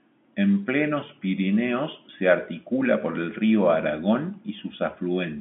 En plenos Pirineos se articula por el río Aragón y sus afluentes.